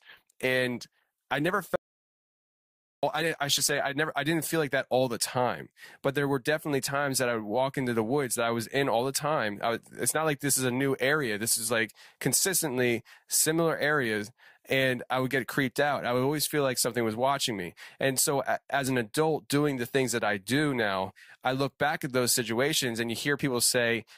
And I never felt all, I, I, should say I never I didn't feel like that all the time, but there were definitely times that I would walk into the woods that I was in all the time. Would, it's not like this is a new area. This is like consistently similar areas, and I would get creeped out. I would always feel like something was watching me. And so, a, as an adult doing the things that I do now, I look back at those situations, and you hear people say